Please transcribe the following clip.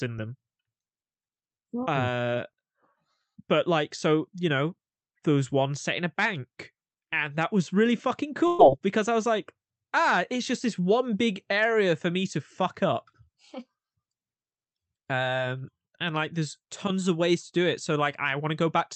in them. Uh, but like, so you know, there was one set in a bank, and that was really fucking cool because I was like, ah, it's just this one big area for me to fuck up. um, and like there's tons of ways to do it so like i want to go back to